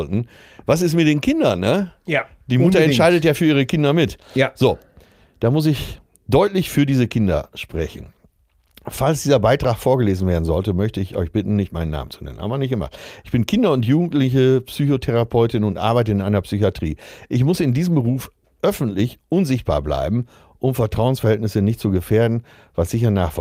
wollten. Was ist mit den Kindern, ne? Ja. Die Mutter unbedingt. entscheidet ja für ihre Kinder mit. Ja. So, da muss ich deutlich für diese Kinder sprechen. Falls dieser Beitrag vorgelesen werden sollte, möchte ich euch bitten, nicht meinen Namen zu nennen. Aber nicht immer. Ich bin Kinder- und Jugendliche Psychotherapeutin und arbeite in einer Psychiatrie. Ich muss in diesem Beruf öffentlich unsichtbar bleiben um Vertrauensverhältnisse nicht zu gefährden, was sicher